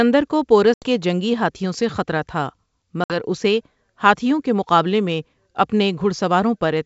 سکندر کو پورس کے جنگی ہاتھیوں سے خطرہ تھا مگر اسے ہاتھیوں کے مقابلے میں اپنے گھڑ سواروں پر